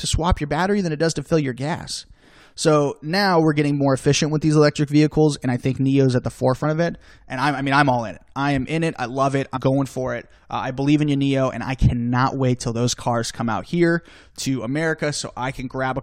swap your battery than it does to fill your gas. So now we're getting more efficient with these electric vehicles, and I think NIO's at the forefront of it. And i I mean, I'm all in it. I am in it. I love it. I'm going for it. Uh, I believe in you, NIO, and I cannot wait till those cars come out here to America so I can grab a